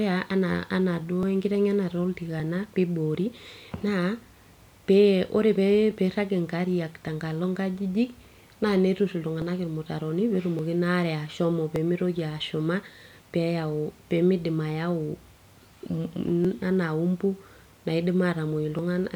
enaa, enaduo enkiteng'enata oltikana piibori naa pee ore peirrag inkariak tenkalo inkajijik naa neturr iltung'anak irmutaroni petumoki ina are ashomo peemitoki ashuma pemidim ayau anaa umbu naidim atamuoi,